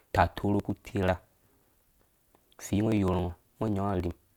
uta tɔrɔ ku terha fii ngɔ iyoor ngɔ ngo nyaɔ arhim